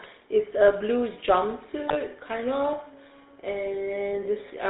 it's a blue jumpsuit kind of and this